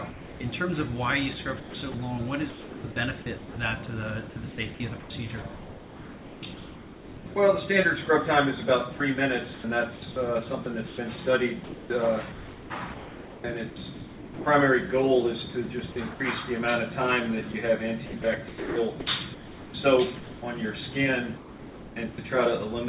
in terms of why you scrub for so long, what is what's the benefit of that to the to the safety of the procedure? Well, the standard scrub time is about three minutes, and that's uh, something that's been studied. Uh, and it's the primary goal is to just increase the amount of time that you have antibacterial soap on your skin and to try to